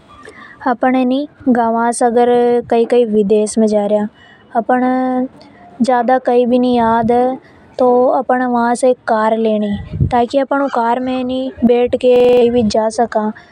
अपन ए नि गावा से कई कई विदेश में जा रिया। अपन ये ज्यादा वहां कई भी याद नि है तो अपन ए वहां से किराया पे एक कार लेनी। अपन ऊं में बैठकर कहा भी जा सका